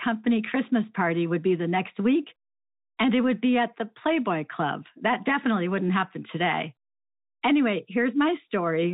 company Christmas party would be the next week and it would be at the Playboy Club. That definitely wouldn't happen today. Anyway, here's my story